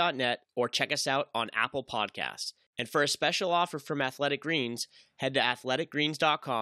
or check us out on Apple Podcasts. And for a special offer from Athletic Greens, head to athleticgreens.com